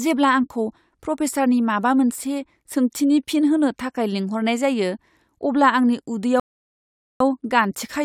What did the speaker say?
जेब्ला आंखौ प्रफेसारनि माबा मोनसे सोंथिनि फिन होनो थाखाय लिंहरनाय जायो अब्ला आंनि उदैयाव गान्थि खायो।